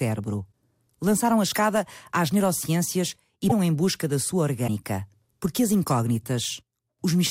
cérebro. Lançaram a escada às neurociências e partiram em busca da sua orgânica. Porque as incógnitas, os